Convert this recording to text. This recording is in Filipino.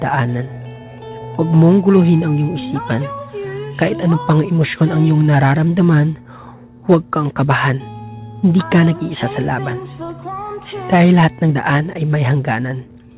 dinadaanan? Huwag mong guluhin ang iyong isipan. Kahit anong pang emosyon ang iyong nararamdaman, huwag kang kabahan. Hindi ka nag-iisa sa laban. Dahil lahat ng daan ay may hangganan.